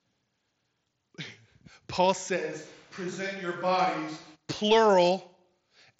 Paul says, present your bodies, plural,